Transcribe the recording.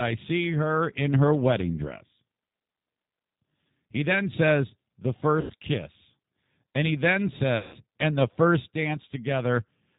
I see her in her wedding dress. He then says, the first kiss. And he then says, and the first dance together